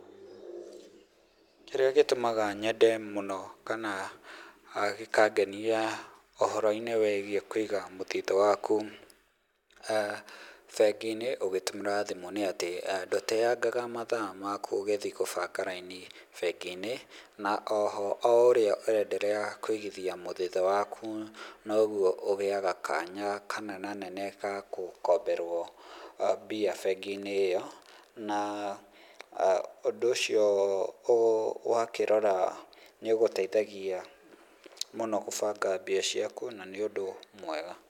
Kĩrĩa gĩtũmaga nyende mũno kana gĩkangenia ũhoro-inĩ wĩgiĩ kũiga mũthithũ waku bengĩ-inĩ ũgĩtũmĩra thimũ nĩ atĩ ndũteyangaga mathaa maku ũgĩthiĩ gũbanga raini bengi-inĩ, na oho o ũrĩa ũrenderea kũigithia mũthithũ waku noguo ũgĩaga kanya kanenanene ga gũkomberwo mbia bengi-inĩ ĩyo, na ũndũ ũcio wakĩrora nĩ ũgũteithagia mũno gũbanga mbia ciaku na nĩ ũndũ mwega.